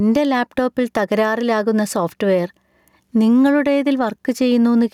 എന്‍റെ ലാപ്ടോപ്പിൽ തകരാറിലാകുന്ന സോഫ്റ്റ് വെയർ നിങ്ങളുടേതില്‍ വര്‍ക്കു ചെയ്യുന്നൂന്ന്